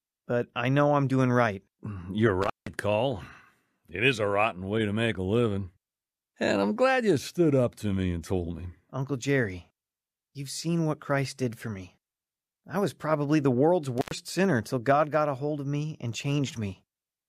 But I know I'm doing right. Mm, you're Cole. It is a rotten way to make a living. And I'm glad you stood up to me and told me. Uncle Jerry, you've seen what Christ did for me. I was probably the world's worst sinner till God got a hold of me and changed me.